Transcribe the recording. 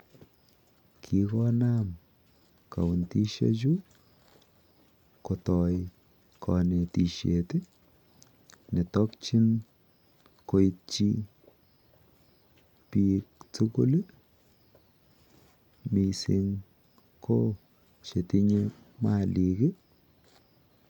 Kikon kaontishechu kotai kanetishet ne takchjn koitchi piik tugul, missing' ko che tinye maliik,